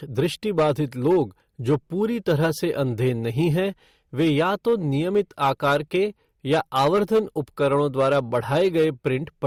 दृष्टिबाधित लोग जो पूरी तरह से अंधे नहीं हैं, वे या तो नियमित आकार के या आवर्धन उपकरणों द्वारा बढ़ाए गए प्रिंट